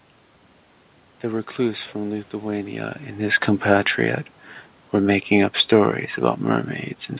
The recluse from Lithuania and his compatriot were making up stories about mermaids and